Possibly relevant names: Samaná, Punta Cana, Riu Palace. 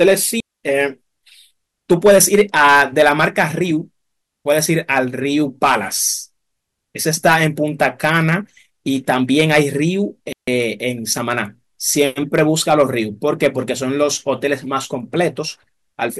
hoteles sí, eh, tú puedes ir a, de la marca Riu, puedes ir al Riu Palace. Esa está en Punta Cana y también hay Riu eh, en Samaná. Siempre busca los Riu. ¿Por qué? Porque son los hoteles más completos, al